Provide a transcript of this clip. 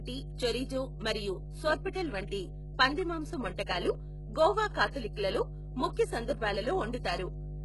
Chorizo మరియు సోర్పోటెల్ వంటి పంది మాంసం వంటకాలు గోవా కాథలిక్కులలో ముఖ్య సందర్భాలలో వండుతారు.